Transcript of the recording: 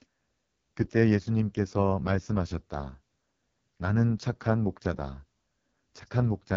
그때 예수님께서 말씀하셨다. 나는 착한 목자다. 착한